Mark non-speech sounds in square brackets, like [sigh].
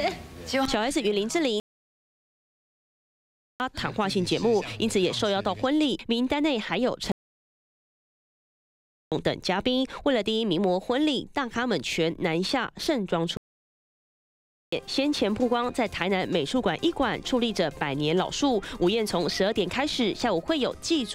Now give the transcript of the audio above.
[laughs] 小 S 与林志玲她谈话性节目，因此也受邀到婚礼名单内。还有陈永等嘉宾。为了第一名模婚礼，大咖们全南下盛装出点先前曝光，在台南美术馆一馆矗立着百年老树。午宴从十二点开始，下午会有祭